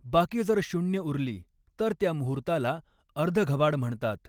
बाकी जर शून्य उरली तर त्या मुहूर्ताला अर्धघबाड म्हणतात.